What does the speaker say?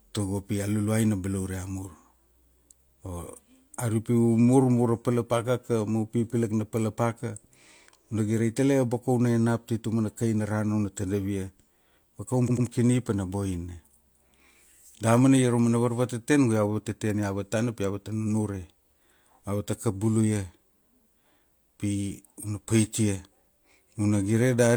tago pi a luluai na balaure amur. Ari pi u murmur ra palapaka, kamu pipilak na palapaka una gire itele boko una na ap diat tai taumana kaina rana una tadav ia, koum kini pana boina. Damana ia raumana varvateten iau vateten iavat tana pi avata nunure ma avata kap bulu ia pi una paitia ma una gire